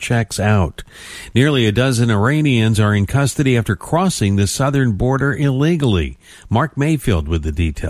checks out. Nearly a dozen Iranians are in custody after crossing the southern border illegally. Mark Mayfield with the details.